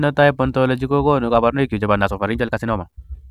Phenotype Ontology kokonu koborunoikchu chebo Nasopharyngeal carcinoma.